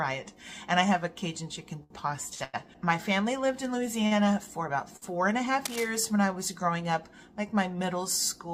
it. And I have a Cajun chicken pasta. My family lived in Louisiana for about four and a half years when I was growing up, like my middle school,